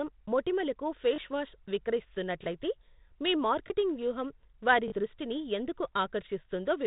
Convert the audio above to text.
మొటిమలకు face wash విక్రయిస్తున్నట్లయితే, మీ marketing వ్యూహం వారి దృష్టిని ఎందుకు ఆకర్షిస్తుందో